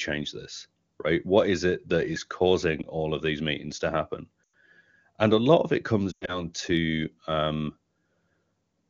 change this, right? What is it that is causing all of these meetings to happen? and a lot of it comes down to um,